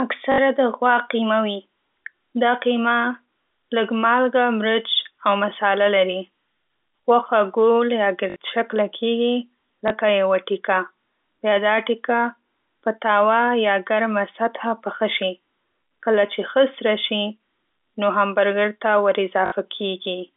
اکثره د غوا قیمه وي. دا قیمه لږ مالګه، مرچ او مصاله لري. غوښه ګول یا ګرد شکله کېږي، لکه یوه ټیکه. بیا دا ټیکه په تاوه یا ګرمه سطح پخه شي. کله چې ښه سره شي، نو همبرګر ته ور اضافه کېږي.